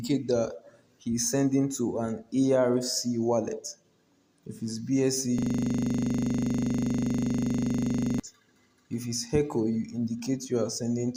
indicate that he is sending to an ERC wallet. If it's BSC, you If it's HECO, you indicate you are sending